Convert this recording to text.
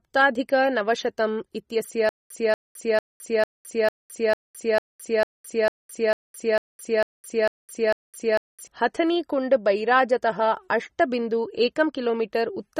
सप्ताधिक नवशतं इत्यस्य हथनीकुण्डबैराजतः अष्ट बिन्दु एकं किलोमीटर्